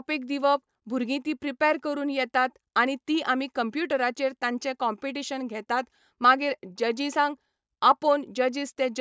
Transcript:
topic दिवप भुरगीं ती प्रिपेर करून येतात आनी ती आमी कंप्युटराचेर तांचे कॉम्पिटीशन घेतात मागीर जजीसांक आपोवन जजीस ते